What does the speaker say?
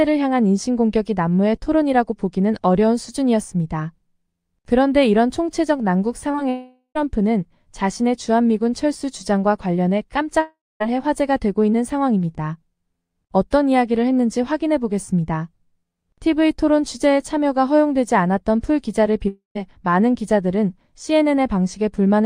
향한 인신공격이 난무의 토론이라고 보기는 어려운 수준이었습니다. 그런데 이런 총체적 난국 상황에서도 트럼프는 자신의 주한미군 철수 주장과 관련해 깜짝 해 화제가 되고 있는 상황입니다. 어떤 이야기를 했는지 확인해 보겠습니다. TV 토론 취재에 참여가 허용되지 않았던 풀 기자를 비롯해 많은 기자들은 CNN의 방식에 불만을